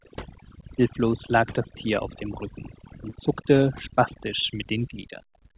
Hilflos lag das Tier auf dem Rücken und zuckte spastisch mit den Gliedern.